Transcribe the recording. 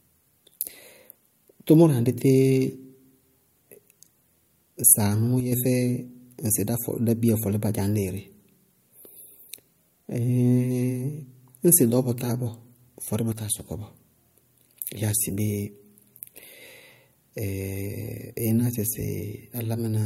tʋmʋrɛ aŋdɩɩ té ŋsɩ aŋñʋʋ yɛ fɛ ŋsɩ dá fɛ- dá biya fɔlɩba dza ñdɛ ire? ñŋsɩ ɖɔɔbɔ táábɔɔ, fɔlɩbɔ táa sɔkɔ bɔɔ. Yáa sɩ bé? ɩɩ ná sɩsɩ álámɩná,